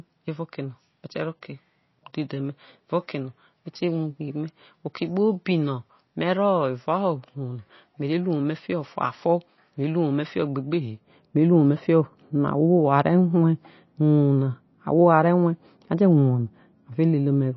oke kpobi no̠ me̠ rho̠ evao ubou na me re ru uwou ine̠ fiho̠ fuafo, me re ru uwou me̠ fiho̠ gbegbe he me re ru uwou me re ru uwou me̠ fiho̠ gbegbe he me re ru uwoo mere ru uwou me̠e̠e̠e̠e̠e̠e̠e̠fi ho̠ no̠ ahwo a te̠ we̠ rie̠, a ye we̠ uwa na a re lele ome̠